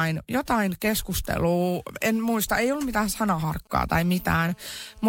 jotain keskustelua, en muista, ei ollut mitään sanaharkkaa tai mitään,